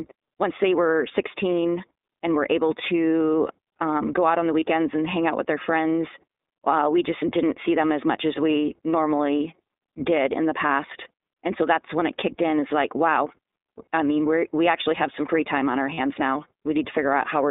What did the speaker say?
once they were 16 and were able to um, go out on the weekends and hang out with their friends, uh, we just didn't see them as much as we normally did in the past. And so that's when it kicked in is like, wow, I mean, we we actually have some free time on our hands now. We need to figure out how we're